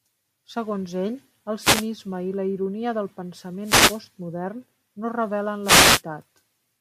Segons ell, el cinisme i la ironia del pensament postmodern no revelen la veritat.